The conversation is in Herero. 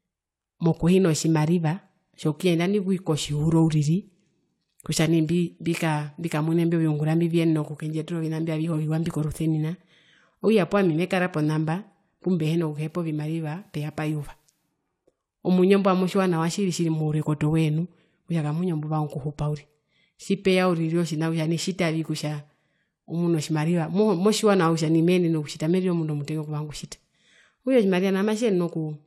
mokuhina tjimariva tjokuyenda nangarire kotjihuro uriri kutja nai mbikaa mbikamune imbi oviungura kutja vindjiyetere ovaina avihe imbi viwa mbi korusenina okutja ami mekara ponamba pumbihina kuhepa ovimariva peyapa yuva omwinyo mbo amotjiwa nawa tjiri tjiri mourekoto woye nu kutja kamwinyo mbuvanga okuhupa uriri tjipeya uriri otjina uriri kutja tjitavi kutja umune otjimariva noho motjiwa nawa kutja meenene okutjita merire omundu omutenga okuvanga okutjita, okutja otjimariva nao matjiyenene okuu